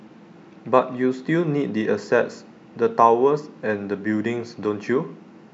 but you still need the assets the towers and the buildings don't you